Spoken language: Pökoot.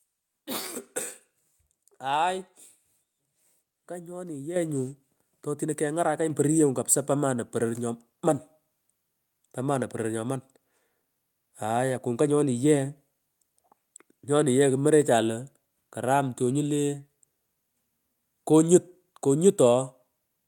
krai aaii nganyoni ye kumorecha io ikaram tyonyu le kenya konyut ooh